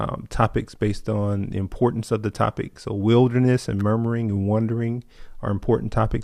um, topics based on the importance of the topic. So wilderness and murmuring and wandering are important topics